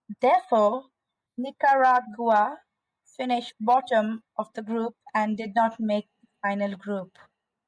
Therefore, Nicaragua finished bottom of the group and did not make the final group.